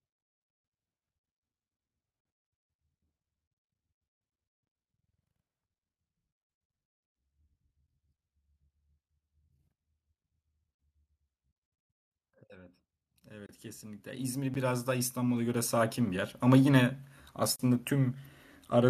Evet. Evet kesinlikle. İzmir biraz daha İstanbul'a göre sakin bir yer. Ama yine aslında tüm